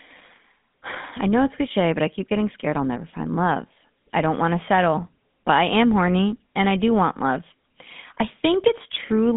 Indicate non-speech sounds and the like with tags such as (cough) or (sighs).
(sighs) I know it's cliche, but I keep getting scared I'll never find love. I don't want to settle, but I am horny and I do want love. I think it's truly